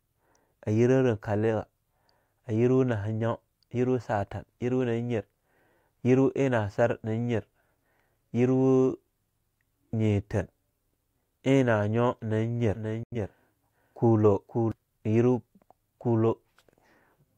ayerara einkaliwa ayerwa nahanyo, yerwa satan, yerwa nanyar, yerwa ein nasar nanyar, yerwa nyethan, eing nanyo-nanyar, kulou, ein yerwa kulou, [sound from the speaker].